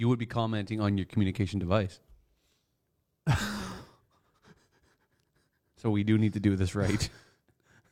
you would be commenting on your communication device. so we do need to do this right.